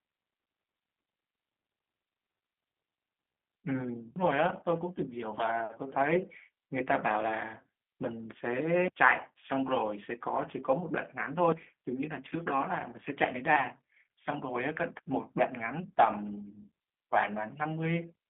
Ừ, đúng rồi á, tôi cũng tìm hiểu và tôi thấy người ta bảo là mình sẽ chạy xong rồi sẽ có chỉ có một đoạn ngắn thôi, giống như là trước đó là mình sẽ chạy đến đà, xong rồi á, cái- một đoạn ngắn tầm khoảng là 50